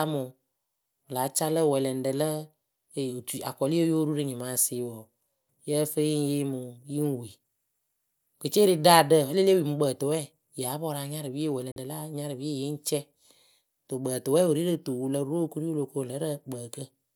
mɨ wɨ wɨ láa ca lǝ wɛlɛŋrǝ lǝ akɔlɩyǝ we yóo ru rɨ nyɩmaasɩwǝǝ yǝ́ǝ fɨ yɨ ŋ yee mɨ wɨ yɨ ŋ wii wɨ ke cee wɨ ri ɖaadǝ wǝ́ e le lée wii mɨ kpǝǝtʊwɛɛwǝ yáa pɔrʊ anyarɨpiyǝ wɛlɛŋrǝ la anyarɨpi yɩŋ cɛ to kpǝǝtʊwɛɛwǝ wɨ ri rɨ tuwǝ wɨ lo ru okurii rɨ ǝkpǝǝkǝ.